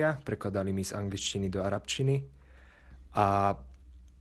prekladali mi z angličtiny do arabčiny a